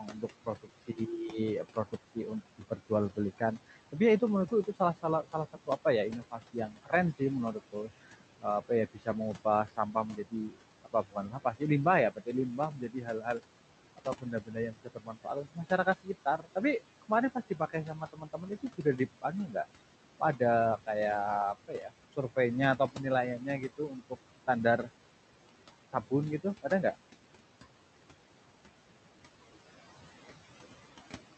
untuk produksi produksi untuk diperjualbelikan. Tapi ya itu menurutku itu salah salah salah satu apa ya inovasi yang keren sih menurutku. Eh, apa ya bisa mengubah sampah menjadi apa bukan apa sih limbah ya berarti limbah menjadi hal-hal atau benda-benda yang bisa bermanfaat untuk masyarakat sekitar. Tapi kemarin pas dipakai sama teman-teman itu juga di anu enggak Apa ada kayak apa ya surveinya atau penilaiannya gitu untuk standar sabun gitu ada nggak?